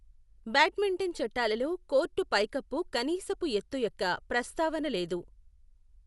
Badminton చట్టాలలో court పైకప్పు కనీసపు ఎత్తు యొక్క ప్రస్తావన లేదు.